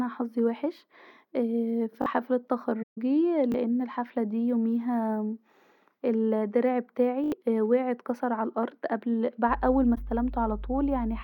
انا حظي وحش ااا في حفله تخرجي لاقيت أن الحفله ديه يوميها أن الدرع بتاعي وقع اتكسر الأرض بعد اول ما استلمته علي طول يعني